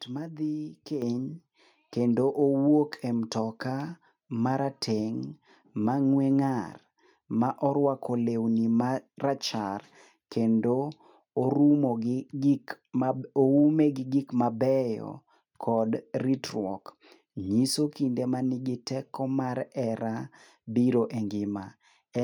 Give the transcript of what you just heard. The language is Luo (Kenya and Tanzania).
ma dhi keny kendo owuok e mtoka marateng' mang'we ng'ar ma orwako lewni marachar kendo oume gi gik mabeyo kod ritruok, nyiso kinde nigi teko mar hera biro e ngima.